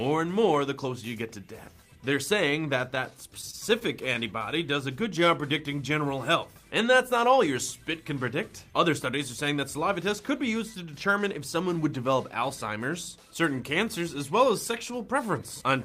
and more the closer you get to death. They're saying that that specific antibody does a good job predicting general health. And that's not all your spit can predict. Other studies are saying that saliva tests could be used to determine if someone would develop Alzheimer's, certain cancers, as well as sexual preference. On